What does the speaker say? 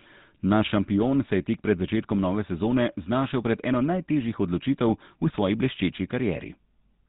Naš šampion se je tik pred začetkom nove sezone znašel pred eno najtežjih odločitev v svoji bleščeči karieri.